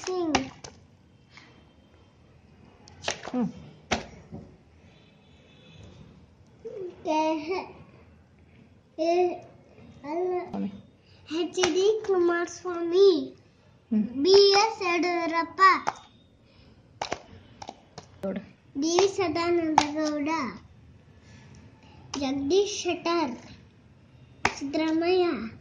सिंह हम्म। H D Kumaraswamy B S Yediyurappa D Sadananda Gowda Jagadish Shettar Siddaramaiah